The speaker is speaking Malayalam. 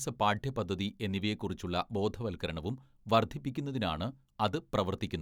പാഠ്യപദ്ധതി എന്നിവയെക്കുറിച്ചുള്ള ബോധവത്കരണവും വർദ്ധിപ്പിക്കുന്നതിനാണ് അത് പ്രവർത്തിക്കുന്നത്.